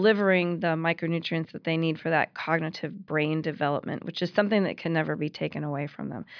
delivering the micronutrients that they need for that cognitive brain development, which is something that can never be taken away from them.